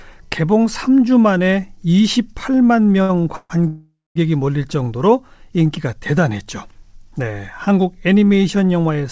개봉 3주 만에 28만 명 관객이 몰릴 정도로 인기가 대단했죠. 네, 한국 애니메이션 영화의